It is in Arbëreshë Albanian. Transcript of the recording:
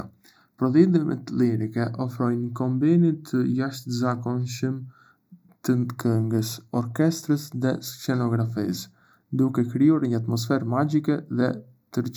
Prodhimet lirike ofrojnë një kombinim të jashtëzakonshëm të këngës, orkestrës dhe skenografisë, duke krijuar një atmosferë magjike dhe